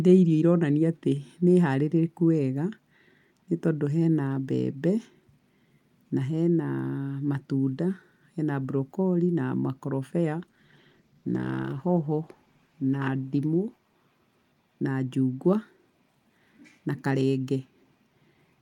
Nĩ irio iroonania atĩ nĩ harĩrĩku wega, nĩ tondũ hena mbembe, na hena matunda, hena broccoli na makorobea, na hoho, na ndimũ, na njungwa, na karenge.